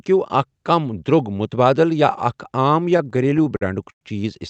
ہیٚکوٕ اکھ کم درٛوٚگ مُتبادل یا اکھ عام یا گَریلو برانڈُک چیٖز